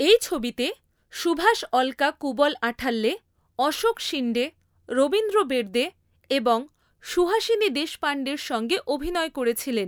এই ছবিতে সুভাষ অলকা কুবল আঠাল্যে, অশোক শিন্ডে, রবীন্দ্র বের্দে এবং সুহাসিনী দেশপান্ডের সঙ্গে অভিনয় করেছিলেন।